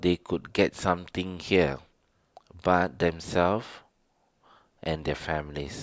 they could get something here but themselves and their families